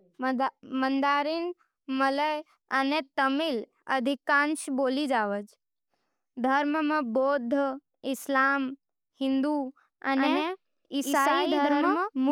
मलय अने तमिल आधिकारिक भाषा छे। धर्म में बौद्ध, इस्लाम, हिंदू अने ईसाई धर्म